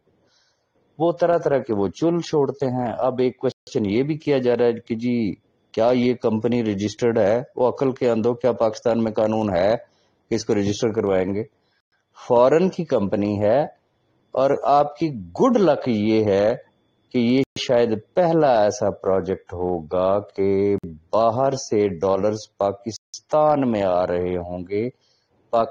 वो तरह तरह के वो चुल छोड़ते हैं अब एक क्वेश्चन ये भी किया जा रहा है कि जी क्या ये कंपनी रजिस्टर्ड है वो अकल के अंदर क्या पाकिस्तान में कानून है कि इसको रजिस्टर करवाएंगे फॉरेन की कंपनी है और आपकी गुड लक ये है कि ये शायद पहला ऐसा प्रोजेक्ट होगा कि बाहर से डॉलर्स पाकिस्तान में आ रहे होंगे